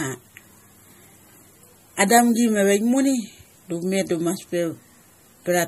a damagi ma vaik mane du um met da umas pe dat